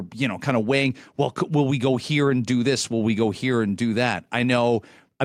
you know, kind of weighing, well, will we go here and do this? Will we go here and do that? I know I've